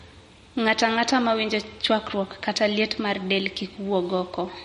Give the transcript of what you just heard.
Ng`atang`ata mawinjo chwakruok kata liet mar del kik wuog oko.